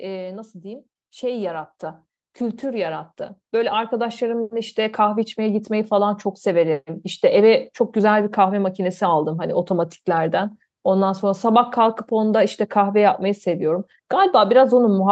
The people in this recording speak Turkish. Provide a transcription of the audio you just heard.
e, nasıl diyeyim şey yarattı. Kültür yarattı. Böyle arkadaşlarımla işte kahve içmeye gitmeyi falan çok severim. İşte eve çok güzel bir kahve makinesi aldım hani otomatiklerden. Ondan sonra sabah kalkıp onda işte kahve yapmayı seviyorum. Galiba biraz onun